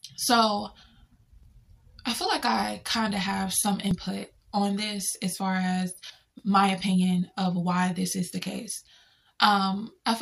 so I feel like I kind of have some input on this as far as my opinion of why this is the case. Um, I feel